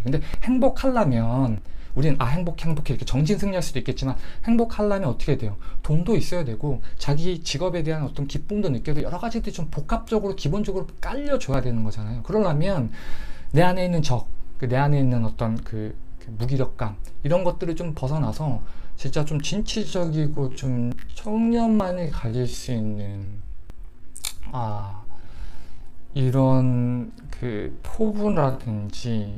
근데 행복하려면, 우리는 아, 행복해, 행복해, 이렇게 정신승리할 수도 있겠지만, 행복하려면 어떻게 돼요? 돈도 있어야 되고, 자기 직업에 대한 어떤 기쁨도 느껴도 여러 가지들이 좀 복합적으로, 기본적으로 깔려줘야 되는 거잖아요. 그러려면, 내 안에 있는 적, 그 내 안에 있는 어떤 그, 그 무기력감, 이런 것들을 좀 벗어나서, 진짜 좀 진취적이고 좀 청년만이 가질 수 있는, 아, 이런 그 포부라든지